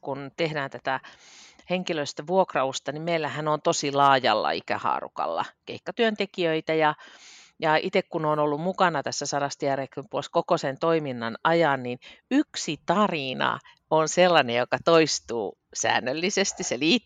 kun tehdään tätä henkilöstövuokrausta, niin meillähän on tosi laajalla ikähaarukalla keikkatyöntekijöitä ja ja itse kun olen ollut mukana tässä Sarastia Rekryn koko sen toiminnan ajan, niin yksi tarina on sellainen, joka toistuu säännöllisesti. Se liittyy